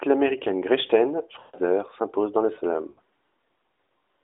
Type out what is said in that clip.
l'américaine Gretchen Fraser s'impose dans le slalom.